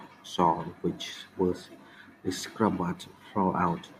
salt, which was distributed throughout